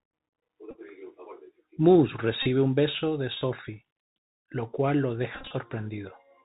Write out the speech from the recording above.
Moose recibe un beso de Sophie, lo cual lo deja sorprendido.